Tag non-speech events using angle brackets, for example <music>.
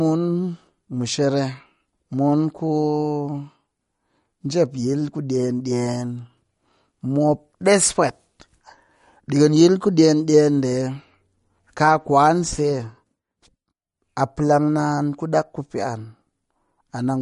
mushere munku njep yil ku dyeen dyeen mop ɗes pwet ɗikɨn yil ku dyeen dyeen ɗe kaa kwan se <noise> a palang naan ku ɗak ku pee ann, an a